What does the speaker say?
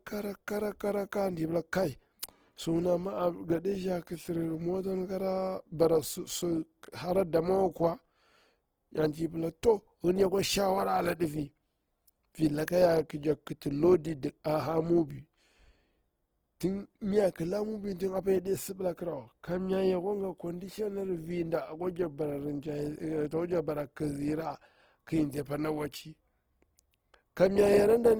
rakka rakka, anti pila kai tsarng su ngini ga ɗe zar kthirie mota kara bara su ɗamwawa kuwa, anti pila to ngini yakwa shawara ala difi, viklaka yar ƙi jakti kiti lodi a ha mubi tin, mi yarƙi la mubi tin apa yaɗe sibila krawa lkamnya yakwa nga condition vida tsaka jakti bara ƙisira ki nzi apa na wacci, kamnya yara